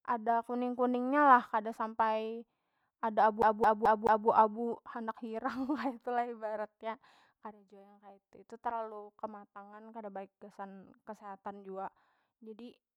Ada kuning- kuning nya lah kada sampai ada abu- abu handak hirang tu lah ibarat nya kada jua yang kaitu, itu terlalu kematangan kada baik gasan kesehatan jua jadi